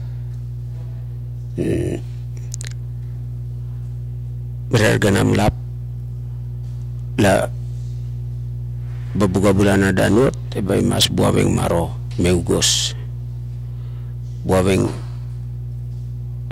mirie ganan lap la ba bugua bula na danuot eba imas buaving maro me ugos, buaving